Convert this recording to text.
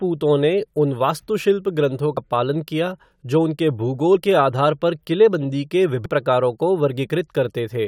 ने उन वास्तुशिल्प ग्रंथों पालन किया जो उनके भूगोल के आधार पर किलेबंदी के विभिन्न प्रकारों को वर्गीकृत करते थे।